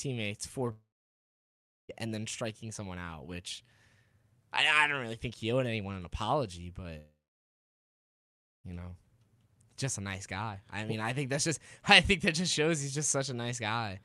teammates for and then striking someone out, which I, I don't really think he owed anyone an apology, but you know, just a nice guy. I mean, I think that's just I think that just shows he's just such a nice guy.